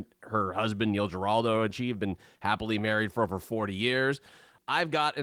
her husband Neil Giraldo, and she have been happily married for over 40 years. I've got an